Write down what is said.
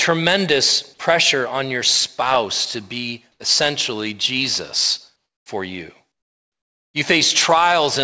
tremendous pressure on your spouse to be essentially Jesus for you. You face trials